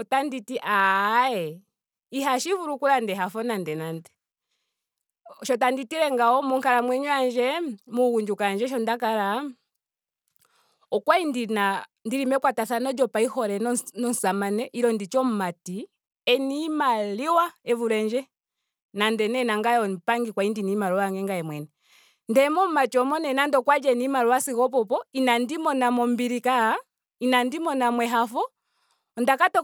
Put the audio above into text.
otanditi aaye ihashi vulu oku landa ehafo nande nande. Sho tandi tile ngawo. monkalamwenyo yandje muugundjuka wandje sho nda kala okwali ndina. ndili mekwatathano lyopaihole nomusamane nenge nditye omumati ena iimaliwa e vulendje. nando nee nangame omupangi kwali ndina iimaliwa yandje ngame mwene. Ndele momumati moka nande okwali ena iimaliwa sigo oompono. inandi monamo ombili kaa. Inandi mona mo ehafo. onda ka